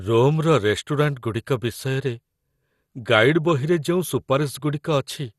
ରୋମ୍‌ର ରେଷ୍ଟୁରାଣ୍ଟଗୁଡ଼ିକ ବିଷୟରେ ଗାଇଡ ବହିରେ ଯେଉଁ ସୁପାରିଶଗୁଡ଼ିକ ଅଛି,